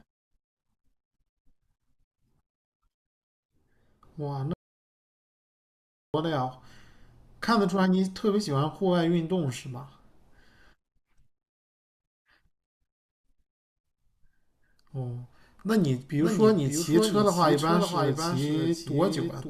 哇，那多的呀，看得出来你特别喜欢户外运动是吧？哦，那你比如说你骑车的话，一般是骑多久啊？